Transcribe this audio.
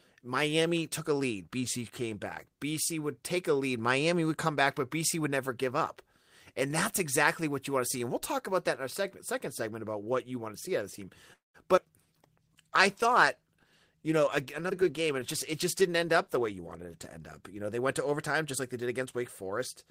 Miami took a lead. BC came back. BC would take a lead. Miami would come back, but BC would never give up. And that's exactly what you want to see. And we'll talk about that in our segment, second segment about what you want to see out of the team. But I thought, you know, a, another good game, and it just it just didn't end up the way you wanted it to end up. You know, they went to overtime just like they did against Wake Forest,